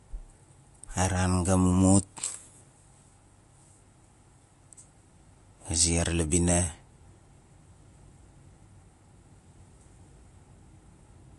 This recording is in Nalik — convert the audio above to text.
A ran ga mumut ga ziar la bina